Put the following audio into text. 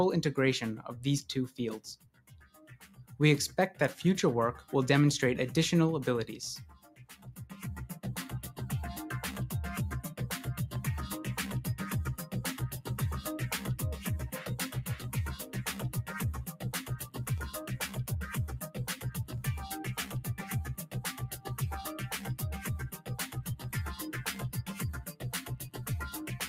integration of these two fields. We expect that future work will demonstrate additional abilities.